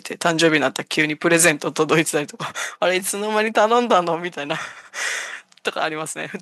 て、誕生日になったら急にプレゼント届いてたりとか、あれいつの間に頼んだのみたいな とかありますね、普